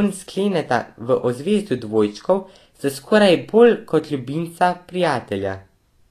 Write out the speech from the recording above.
skleneta v ozvezdju dvojčkov, sta skoraj bolj kot ljubimca prijatelja.